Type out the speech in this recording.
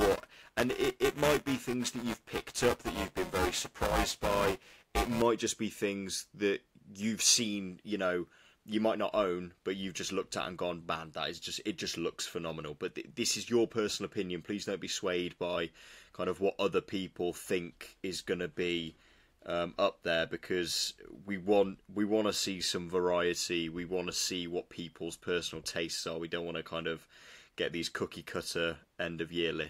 what and it, it might be things that you've picked up that you've been very surprised by it might just be things that you've seen you know you might not own but you've just looked at and gone man that is just it just looks phenomenal but th- this is your personal opinion please don't be swayed by kind of what other people think is going to be um, up there because we want we want to see some variety we want to see what people's personal tastes are we don't want to kind of get these cookie cutter end of year lists